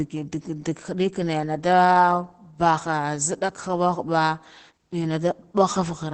ndige ndigi khudi kanan ndabaha nzidda hubba hubba enna da buhha ghare